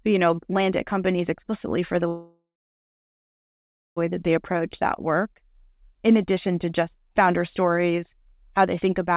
you know land at companies explicitly for the way that they approach that work in addition to just founder stories, how they think